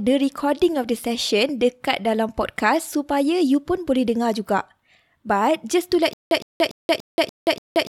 the recording of the session dekat dalam podcast supaya you pun boleh dengar juga. But just to let live